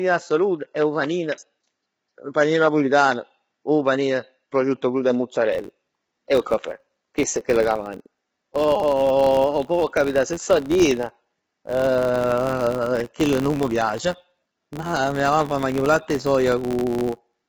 in assoluto è 'o panin napulitan, o 'o panin prosciutto crudo e muzzarell e 'o cafè. Chest è chell ca' m' magn. Poj pò capità se sto a dieta, chell nun m' piace, ma mi- mia mamma magn 'o latte 'e soia cu